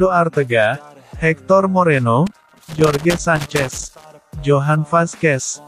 Artega, Hector Moreno, Jorge Sanchez, Johan Vasquez,